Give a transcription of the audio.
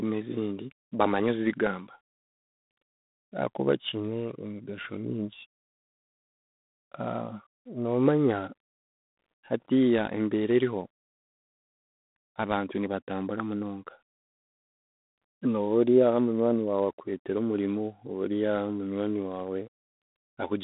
ezindi, bamanye ozigamba, ahaakuba kiine emigasho mingi noomanya hatiiya embeera eriho, abantu nibatambura munonga, nooba ori aho munywani waawe akwetera omurimo, oba ori aho munywani waawe akugira